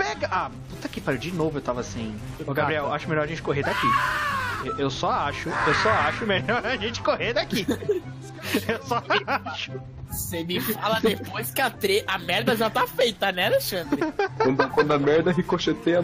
pega! Ah, puta que pariu, de novo eu tava sem. Ô, Gabriel, tá. acho melhor a gente correr daqui. Eu, eu só acho, eu só acho melhor a gente correr daqui. Eu só acho. Você me fala depois que a, tre... a merda já tá feita, né, Alexandre? Quando, quando a merda ricocheteia